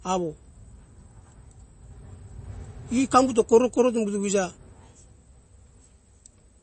awo e kambuto koro koro dombudo wija